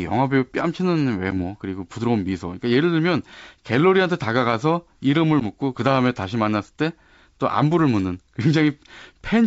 영화배우 뺨치는 외모 그리고 부드러운 미소. 그러니까 예를 들면 갤러리한테 다가가서 이름을 묻고 그 다음에 다시 만났을 때 또 안부를 묻는 굉장히 팬